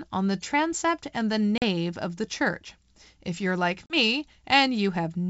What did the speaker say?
on the transept and the nave of the church. If you're like me, and you have